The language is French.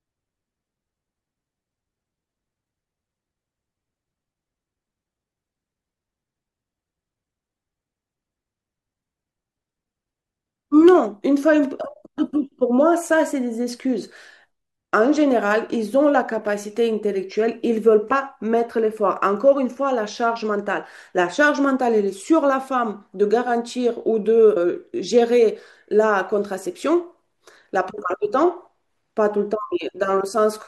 Non, une fois, une- pour moi, ça, c'est des excuses. En général, ils ont la capacité intellectuelle, ils ne veulent pas mettre l'effort. Encore une fois, la charge mentale. La charge mentale, elle est sur la femme de garantir ou de euh, gérer la contraception. La plupart du temps, pas tout le temps, mais dans le sens que